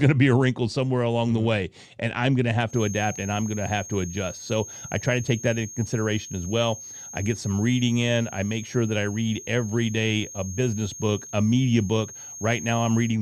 going to be a wrinkle somewhere along the mm-hmm. way and i'm going to have to adapt and i'm going to have to adjust so i try to take that into consideration as well i get some reading in i make sure that i read every day a business book a media book right now i'm reading